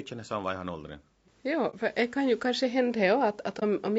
stycken som var i den åldern. Ja, för det kan ju kanske hända att, att om, om